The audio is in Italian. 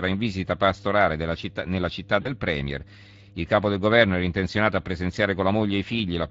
in visita pastorale città, nella città del Premier. Il capo del governo era intenzionato a presenziare con la moglie e i figli